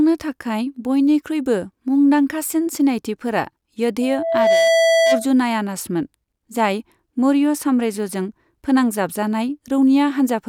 थाखाय बयनिख्रुइबो मुंदांखासिन सिनायथिफोरा य'धेय आरो अर्जुनायानासमोन, जाय मौर्य साम्रायजोजों फोनांजाबजानाय रौनिया हानजाफोरमोन।